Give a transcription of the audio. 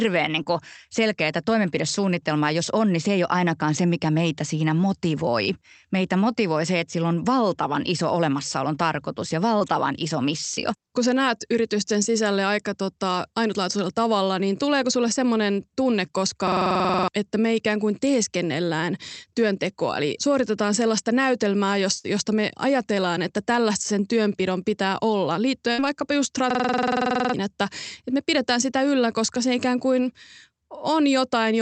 hirveän niin selkeää toimenpidesuunnitelmaa. Jos on, niin se ei ole ainakaan se, mikä meitä siinä motivoi. Meitä motivoi se, että sillä on valtavan iso olemassaolon tarkoitus ja valtavan iso missio kun sä näet yritysten sisälle aika tota, ainutlaatuisella tavalla, niin tuleeko sulle semmoinen tunne koskaan, että me ikään kuin teeskennellään työntekoa? Eli suoritetaan sellaista näytelmää, josta me ajatellaan, että tällaista sen työnpidon pitää olla, liittyen vaikkapa just strategiaprosessiin, että, että me pidetään sitä yllä, koska se ikään kuin on jotain,